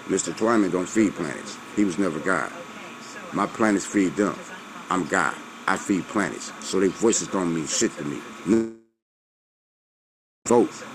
Mr. Twyman don't feed planets. He was never God. My planets feed them. I'm God. I feed planets. So their voices don't mean shit to me. None vote